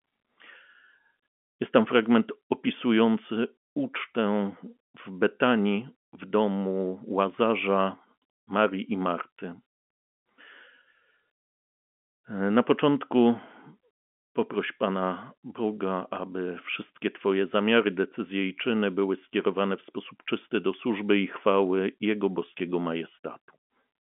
Jest tam fragment opisujący ucztę w Betanii w domu Łazarza, Marii i Marty. Na początku Poproś Pana Boga, aby wszystkie Twoje zamiary, decyzje i czyny były skierowane w sposób czysty do służby i chwały Jego boskiego majestatu.